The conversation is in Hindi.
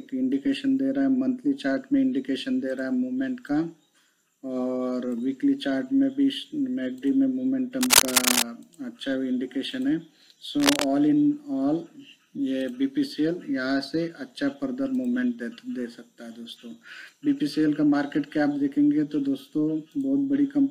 एक इंडिकेशन दे रहा है मंथली चार्ट में इंडिकेशन दे रहा है मूवमेंट का और वीकली चार्ट में भी मैगडी में मोमेंटम का अच्छा इंडिकेशन है सो ऑल इन ऑल ये बीपीसीएल यहाँ से अच्छा फर्दर मूवमेंट दे, दे सकता है दोस्तों बीपीसीएल का मार्केट कैप देखेंगे तो दोस्तों बहुत बड़ी